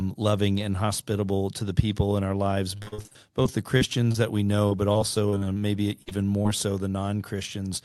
um, loving and hospitable to the people in our lives, both both the Christians that we know, but also and uh, maybe even more so the non Christians,